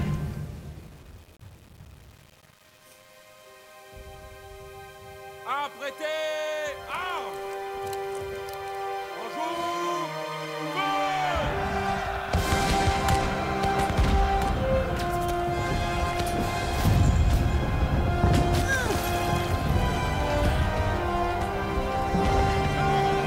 Apprêtez armes